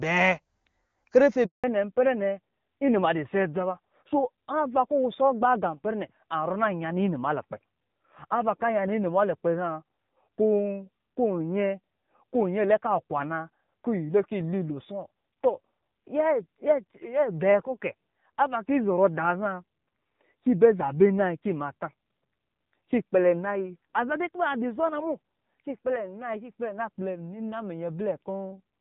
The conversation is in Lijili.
Bɛɛ kerefe ɛnɛ inuma sɛ adza wa so ava kɔ ɔwasɔ agba nɛ ana zɔrɔ nyana inu ma lukpɛ ana yana inu ma lukpɛ za kɔ konu ɛlɛka kwana kɔyi kɛyi lo sɔ. D nyɛ bɛɛ kɔ kɛ ava kɔ yi zɔrɔ da za kɔ yi bɛ zabe nnayi ki bɛ mata kɔyi kpɛlɛ nayi aza we kɔ adɔ zwa dana ma kɔ yi kpɛlɛ nayi kɔ yina ni nna miyɛ blɛ